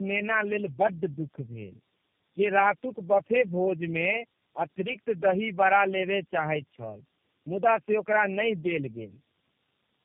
नेना लेल बड्ड दुख भेल जे रातुक बफे भोजमे अतिरिक्त दही वड़ा लेबय चाहैत छल मुदा से ओकरा नहि देल गेल।